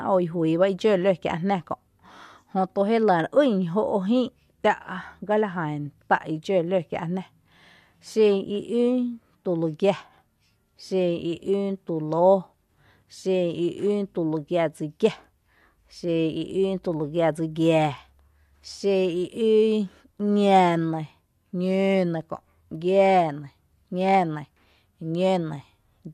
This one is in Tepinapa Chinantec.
kie’ ijuyy bá idxǿ ló kiä’ jná kö’, jötu jelⱥ reýn jó’ jïï’ tⱥ’ gála jan tá’ i idxǿ ló kiä’ jná, xen i ún tulugia, xen i ún tulǿǿ, xen i ún tulugia dsi giá, xen i ún tulugia dsi giaa, xen i ún ‘ñⱥ nɇ, jñɇɇ nɇ, giⱥⱥ nɇ kö’, jñⱥ nɇ, ñǿ nɇ,